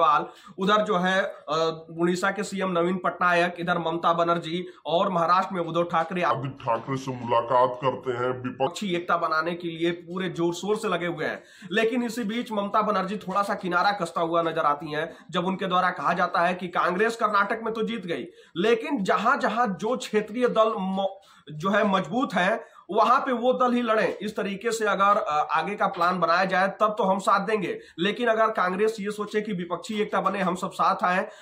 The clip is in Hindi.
उधर जो है उड़ीसा के सीएम नवीन पटनायक इधर ममता बनर्जी और महाराष्ट्र में उद्धव ठाकरे आदित्य ठाकरे से मुलाकात करते हैं विपक्षी एकता बनाने के लिए पूरे जोर शोर से लगे हुए हैं लेकिन इसी बीच ममता बनर्जी थोड़ा सा किनारा कसता हुआ नजर आती है जब उनके द्वारा कहा जाता है कि कांग्रेस कर्नाटक में तो जीत गई लेकिन जहां जहां जो क्षेत्रीय दल जो है मजबूत है वहां पे वो दल ही लड़े इस तरीके से अगर आगे का प्लान बनाया जाए तब तो हम साथ देंगे लेकिन अगर कांग्रेस ये सोचे कि विपक्षी एकता बने हम सब साथ आए